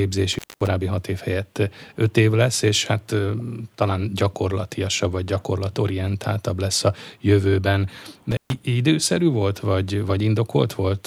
korábbi hat év helyett öt év lesz, és hát talán gyakorlatiasabb vagy gyakorlatorientáltabb lesz a jövőben. De időszerű volt, vagy, vagy indokolt volt